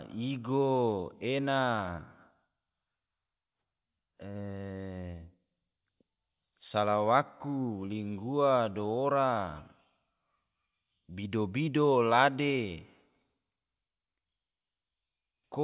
igo, ena, salawaku, linggua, dowora, bido-bido, lade,